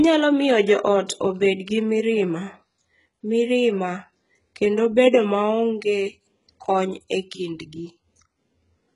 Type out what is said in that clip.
Onyalo miyo jo ot obed gi mirima, mirima, kendo bedo maonge kony e kindgi.